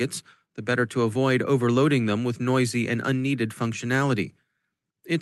the better to avoid overloading them with noisy and unneeded functionality. It's